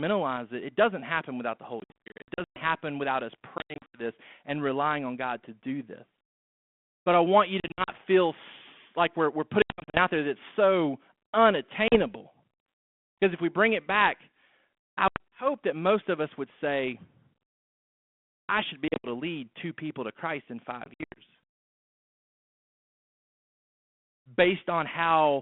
it, it doesn't happen without the Holy Spirit. It doesn't happen without us praying for this and relying on God to do this. But I want you to not feel like we're, we're putting something out there that's so unattainable. Because if we bring it back, I would hope that most of us would say, I should be able to lead two people to Christ in five years. Based on how